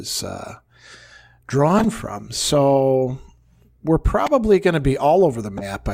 uh, drawn from. So we're probably going to be all over the map, I